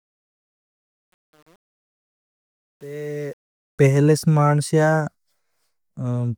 पिच्चर कोई। ते पहले से मानश्या